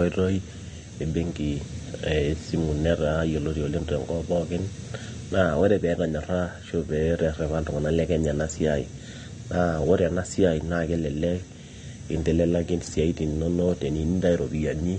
enkoitoi ebenki eh esimu netaa yioloti oleng tenkop pookin na ore peetonyorra ashu peeterrepa iltung'anak le kenya ena siai naa ore ena siai naa kelelek intelelaki isiaitin inonok teniu nintayu iropiyiani